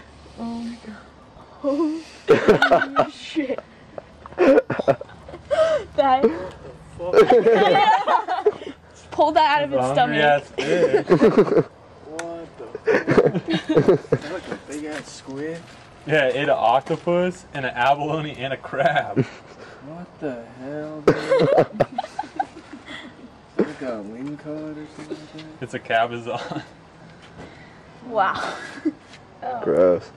Oh my god. Holy shit that. pull that out of its stomach. Yeah, it's big. what the? Fuck? like a big ass squid. Yeah, it ate an octopus and an abalone and a crab. What the hell? like a wing cut or something. Like it's a cabezon. Wow. oh. Gross.